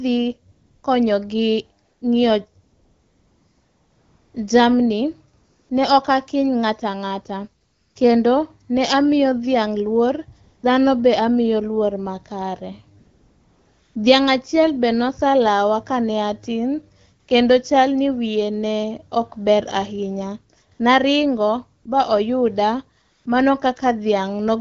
adhi konyogi ng'iyo jamni ne okakiny ng'atang'ata kendo ne amio dhiang' luor, dhano be amiyo luor makare. Dhiang' achiel be noselawa ka ne atin kendo chalni wiye neokber ainya. Naringo ba oyuda, mano kaka dhiang'